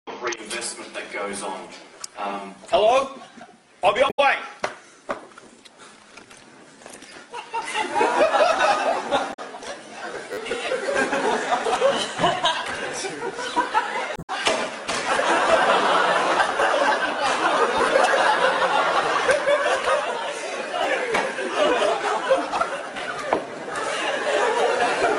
Hello? I'll be on way.